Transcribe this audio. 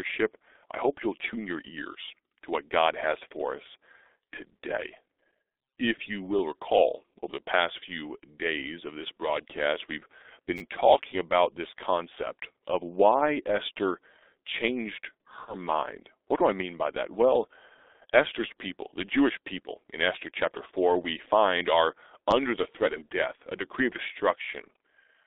I hope you'll tune your ears to what God has for us today. If you will recall, over the past few days of this broadcast, we've been talking about this concept of why Esther changed her mind what do I mean by that? Well, Esther's people, the Jewish people, in Esther chapter 4, we find are under the threat of death, a decree of destruction.